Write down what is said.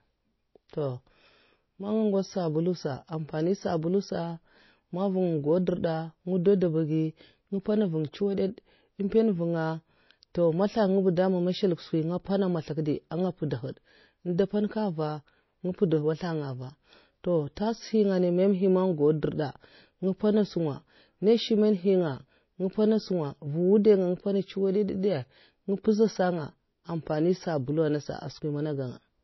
Man nga ngwots sabulu sa amfani sabulu sa man mvu ngaya èn gau ndir'da nku dèngaya dabagui'ngu mpèna mvunga tsuwadad mpèna nvunga tsuwadad sa to maslak nga ba dè. man mashalka ngu mpèna maslak dè ngu mpada nhad tèr nasa um mpan nkai va ngu mpèd maslakai nga nva to tas nhi nga ana mama ba man gau dirda nga mpèna avuna nè shèm myèn nhi nga mpèna ana ndèla skwi nga ngu mpèza nsak'nga amfani sabulu nsa man ngu suna nga